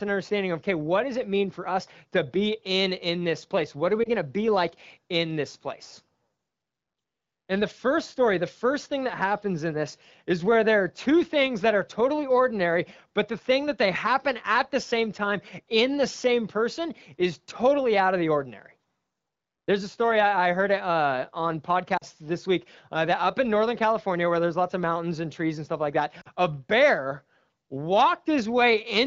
an understanding of okay, what does it mean for us to be in in this place? What are we going to be like? in this place. And the first story, the first thing that happens in this is where there are two things that are totally ordinary, but the thing that they happen at the same time in the same person is totally out of the ordinary. There's a story I, I heard uh, on podcasts this week uh, that up in Northern California, where there's lots of mountains and trees and stuff like that, a bear walked his way